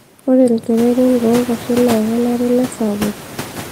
ore ilkererin loonkuashen naa kenare nesapuku